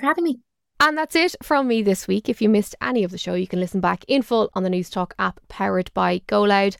for having me. And that's it from me this week. If you missed any of the show, you can listen back in full on the Newstalk app powered by Go Loud.